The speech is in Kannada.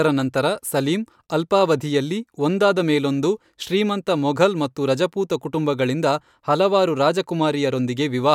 ನಂತರ, ಸಲೀಂ, ಅಲ್ಪಾವಧಿಯಲ್ಲಿ ಒಂದಾದಮೇಲೊಂದು, ಶ್ರೀಮಂತ ಮೊಘಲ್ ಮತ್ತು ರಜಪೂತ ಕುಟುಂಬಗಳಿಂದ ಹಲವಾರು ರಾಜಕುಮಾರಿಯರೊಂದಿಗೆ